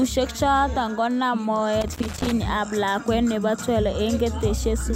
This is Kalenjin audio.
choto konam moet Virginia ab lakwet nebo 12, eng kotesetai